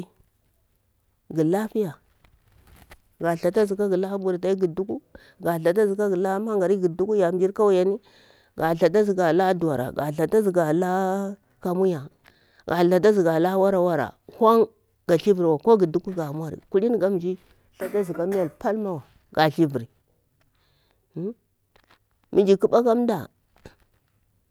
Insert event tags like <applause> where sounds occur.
ga lapiya ga thatazi kara la buratai gha duku ga thazi kara la mangari ga duku ayari mjir kwaye ni ga thatazi ga la dora ga la kamuya ga thatozi ga la wara wara kung ga duku ga thivirwa koga duku ga mauri kulini <noise> gazi thatazi kamite palwa ga thiviri mijir ƙaɓa kamda.